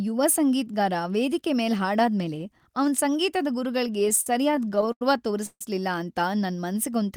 ಯುವ ಸಂಗೀತ್ಗಾರ ವೇದಿಕೆ ಮೇಲ್‌ ಹಾಡಾದ್ಮೇಲೆ ಅವ್ನ್ ಸಂಗೀತದ ಗುರುಗಳ್ಗೆ ಸರ್ಯಾದ್ ಗೌರವ ತೋರ್ಸ್ಲಿಲ್ಲ ಅಂತ ನನ್‌ ಮನ್ಸಿಗೊಂಥರ